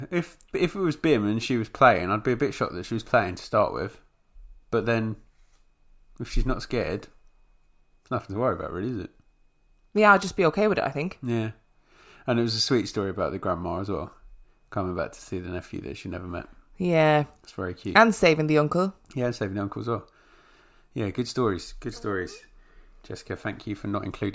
if if it was Bim and she was playing, I'd be a bit shocked that she was playing to start with. But then, if she's not scared, it's nothing to worry about, really, is it? Yeah, I'll just be okay with it, I think. Yeah. And it was a sweet story about the grandma as well, coming back to see the nephew that she never met. Yeah. It's very cute. And saving the uncle. Yeah, saving the uncle as well. Yeah, good stories. Good stories. Jessica, thank you for not including